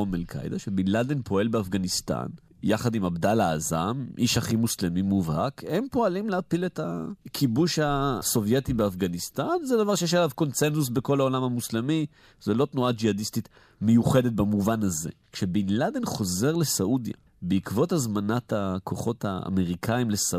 אל קאידה שבן לאדן פועל באפגניסטן, יחד עם עבדאללה עזאם, איש הכי מוסלמי מובהק, הם פועלים להפיל את הכיבוש הסובייטי באפגניסטן. זה דבר שיש עליו קונצנזוס בכל העולם המוסלמי, זו לא תנועה ג'יהאדיסטית מיוחדת במובן הזה. כשבן לאדן חוזר לסעודיה, בעקבות הזמנת הכוחות האמריקאים לסעודיה